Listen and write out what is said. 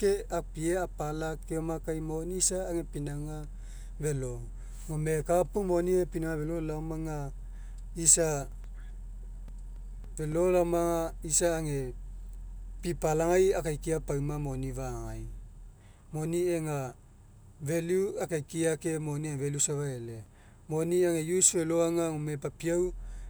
ke apie apala keoma kai moni isa ega pinauga felo, gome kapapuo moni ega pinauga felo laoma aga isa felo laoma aga gome isa age pinaugai akaikia pauma moni fagagai. Moni ega value akaikia ke moni ega value safa e'ele. Gome moni ega usa felo laoma aga papaiau